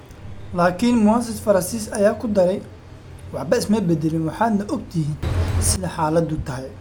Laakiin muwaasiin Faransiis ayaa ku daray: "Waxba isma bedelin, waxaadna ogtihiin sida xaaladdu tahay."